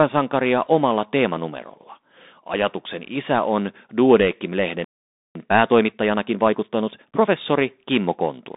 sankaria omalla teemanumerolla. Ajatuksen isä on Duodeckim-lehden päätoimittajanakin vaikuttanut professori Kimmo Kontula.